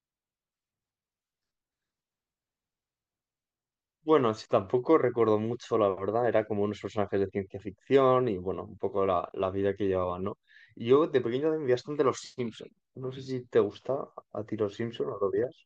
Bueno, sí, tampoco recuerdo mucho, la verdad, era como unos personajes de ciencia ficción y bueno, un poco la, la vida que llevaban, ¿no? Yo de pequeño también vi bastante Los Simpson. No sé si te gusta a ti Los Simpson o lo veías.